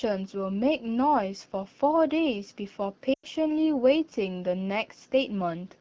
to will make noise for four days before patiently waiting the next statement